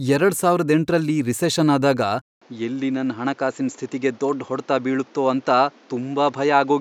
ಎರಡ್ ಸಾವರದ್ ಎಂಟರಲ್ಲಿ, ರಿಸೆಷನ್ ಆದಾಗ ಎಲ್ಲಿ ನನ್ ಹಣಕಾಸಿನ್ ಸ್ಥಿತಿಗೆ ದೊಡ್ಡ್ ಹೊಡ್ತ ಬೀಳತ್ತೋ ಅಂತ ತುಂಬಾ ಭಯ